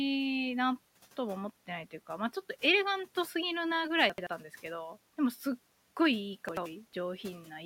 り、なんとも思ってないというか、まあちょっとエレガントすぎるなぐらいだったんですけど、でもすっごいいい香り、上品ない